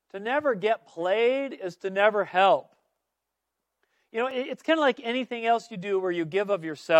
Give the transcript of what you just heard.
To never get played is to never help. You know, it's kind of like anything else you do where you give of yourself.